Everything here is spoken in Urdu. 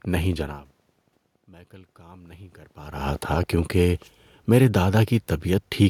نہیں جناب، میں کل کام نہیں کر پا رہا تھا کیونکہ میرے دادا کی طبیعت ٹھیک